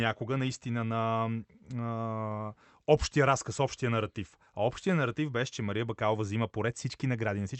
понякога наистина на а, общия разказ, общия наратив. А общия наратив беше, че Мария Бакалова взима поред всички награди на всички